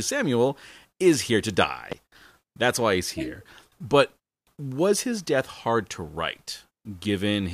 Samuel is here to die. That's why he's here. but was his death hard to write given